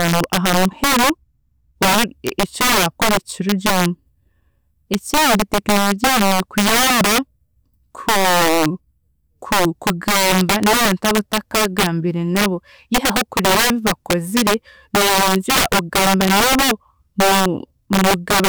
ngu ahaamuheru oru- eki oraakore kirugyemu. Ekindi tekinorogia neekuyamba ku- ku- kugamba n'abantu abu otakagambire nabo yihaho okureeba ebi bakozire, nooyongyera ogamba nabo mu- mugabana